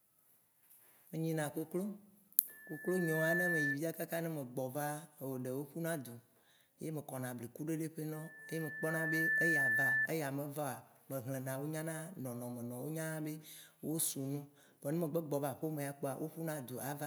Me nyi na koklo, koklo nye woa, ne me yi via kaka ne megbɔ va, ɖe wo ƒu na du, ye me kɔna bliku ɖe ƒe ɖe nɔwo, ye me kpɔna be, eya va, eya meva oa, me xlena wo nyana nɔnɔme nɔwo, nyana be wo su num. Vɔa ne megbe gbɔ va aƒeme ya kpoa, wo ƒuna du ava,